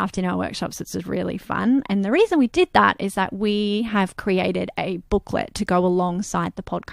in our workshops, which is really fun. And the reason we did that is that we have created a booklet to go alongside the